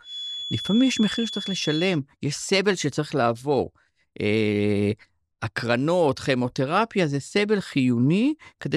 לפעמים יש מחיר שצריך לשלם, יש סבל שצריך לעבור. אה, הקרנות, כימותרפיה, זה סבל חיוני כדי